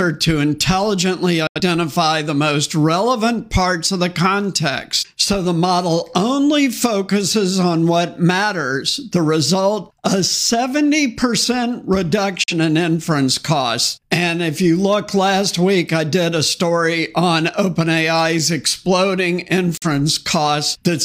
to intelligently identify the most relevant parts of the context. So the model only focuses on what matters. The result a 70% reduction in inference costs. And if you look last week, I did a story on OpenAI's exploding inference costs that's